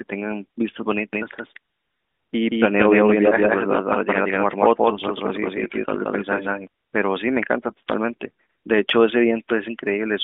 tengan vistas bonitas. y planeo bien los viajes, ¿verdad? Para llegar a tomar fotos o algo así y disfrutar del paisaje. Pero sí, me encanta totalmente. De hecho, ese viento es increíble, es